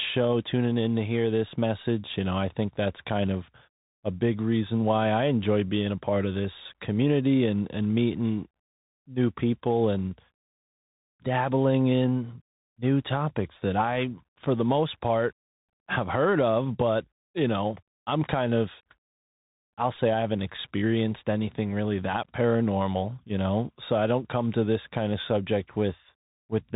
show, tuning in to hear this message, you know, I think that's kind of a big reason why I enjoy being a part of this community and and meeting new people and dabbling in new topics that I for the most part have heard of, but you know, I'm kind of I'll say I haven't experienced anything really that paranormal, you know. So I don't come to this kind of subject with with